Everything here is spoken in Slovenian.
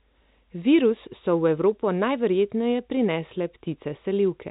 Virus so v Evropo najverjetneje prinesle ptice selivke.